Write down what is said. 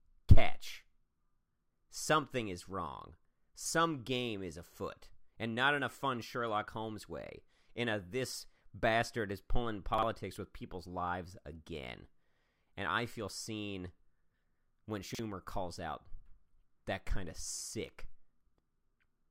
catch. Something is wrong. Some game is afoot, and not in a fun Sherlock Holmes way, in a this bastard is pulling politics with people's lives again. And I feel seen when Schumer calls out that kind of sick,